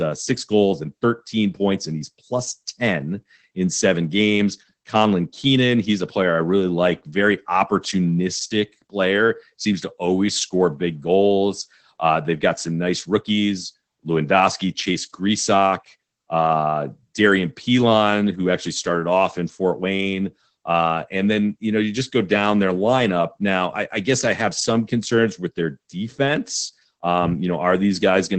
uh, six goals and 13 points, and he's plus 10 in seven games. Conlan Keenan, he's a player I really like. Very opportunistic player. Seems to always score big goals. Uh, they've got some nice rookies: Lewandowski, Chase Grisak, uh, Darian Pilon, who actually started off in Fort Wayne. Uh, and then, you know, you just go down their lineup. Now, I, I guess I have some concerns with their defense. Um, you know, are these guys going